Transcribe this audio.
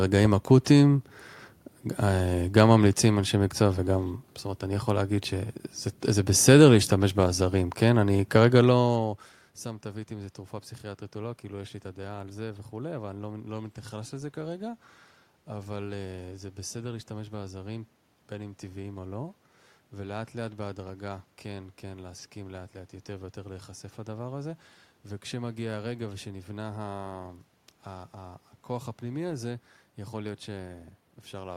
ברגעים אקוטיים, אה, גם ממליצים אנשי מקצוע וגם, זאת אומרת, אני יכול להגיד שזה בסדר להשתמש בעזרים, כן? אני כרגע לא שם תווית אם זה תרופה פסיכיאטרית או לא, כאילו יש לי את הדעה על זה וכולי, אבל אני לא, לא מתנחלש לזה כרגע, אבל uh, זה בסדר להשתמש בעזרים, בין אם טבעיים או לא, ולאט לאט בהדרגה, כן, כן, להסכים לאט לאט יותר ויותר להיחשף לדבר הזה, וכשמגיע הרגע ושנבנה ה... הכוח הפנימי הזה, יכול להיות שאפשר